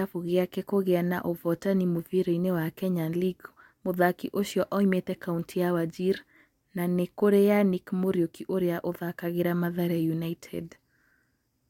kiravu gĩake kugia na uvotani mũvira-inĩ wa Kenyan League muthaki ucio oimite Counti ya Wajir na nĩ kũrĩ Yannick Muriuki ũrĩa ũthakagĩra Mathare United.